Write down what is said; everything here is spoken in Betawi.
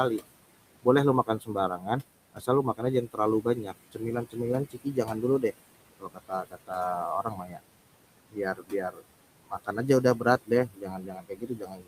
kali, boleh lu makan sembarangan asal lu makannya jangan terlalu banyak, cemilan-cemilan jangan dulu deh, kalau kata-kata orang mah ya biar biar makan aja udah berat deh jangan-jangan kayak gitu jangan ngegayem